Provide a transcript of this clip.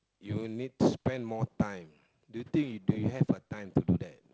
you need spend more time do you think do you have the time to do that